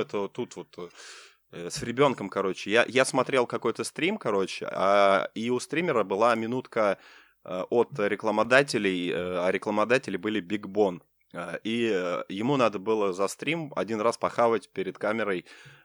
это тут вот э, с ребенком, короче, я, я смотрел какой-то стрим, короче, а, и у стримера была минутка э, от рекламодателей, э, а рекламодатели были Биг Бон. Bon Э, и э, ему надо было за стрим один раз похавать перед камерой